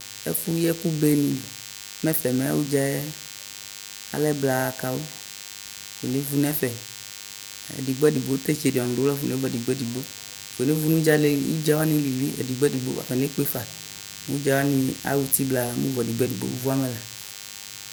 ɛfuyi ɛkʋ beni nɛfɛ ʋdzɛ alɛ blaa kawʋ ʋfɔnevʋ edigbo edigbo ʋfɔnevʋ nʋ ʋdzawan libi edigbo edigbo wakɔnekpefa mʋdzawani axa ʋti blaa mʋ ʋvʋ edigbo edigbo ʋvʋ amɛla.